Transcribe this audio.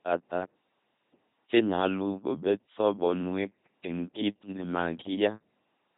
ataa chenyalu kopet sabondwek ,en kit nemakiya?